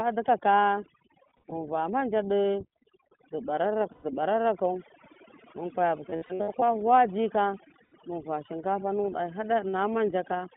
dukkakah munka manja ɗo du bararraka bararrakau mun kwa bisa shinkafa munkwa vuwabika muva shinkafa nuwu ɗe munhada ina manja ka